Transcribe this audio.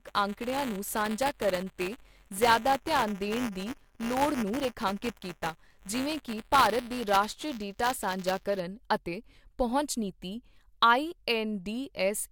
ਅੰਕੜਿਆਂ ਨੂੰ ਸਾਂਝਾ ਕਰਨ ਤੇ ਜ਼ਿਆਦਾ ਧਿਆਨ ਦੇਣ ਦੀ ਲੋੜ ਨੂੰ ਰੇਖਾਂਕਿਤ ਕੀਤਾ ਜਿਵੇਂ ਕਿ ਭਾਰਤ ਦੇ ਰਾਸ਼ਟਰੀ ਡੇਟਾ ਸਾਂਝਾ ਕਰਨ ਅਤੇ ਪਹੁੰਚ ਨੀਤੀ ਆਈਐੱਨਡੀਐੱਸਏਪੀ